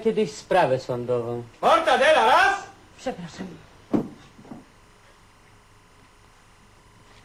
kiedyś sprawę sądową. Mortadela raz! Przepraszam.